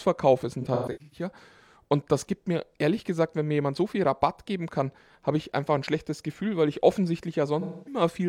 Räumungsverkauf ist, ein tatsächlicher. Und das gibt mir, ehrlich gesagt, wenn mir jemand so viel Rabatt geben kann, habe ich einfach ein schlechtes Gefühl, weil ich offensichtlich ja sonst viel